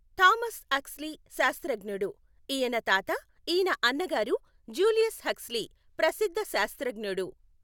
Thomas Huxley శాస్త్రజ్ఞడు. ఈయన తాత ఈయన అన్నగారు జ్యూలియస్ హక్స్ లీ ప్రసిద్ధ శాస్త్రజ్ఞడు.